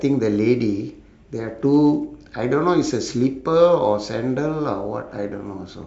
think the lady there are two I don't know it's a slipper or sandal or what I don't know also